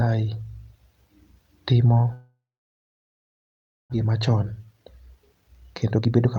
timo gi machon ,kendo gibedo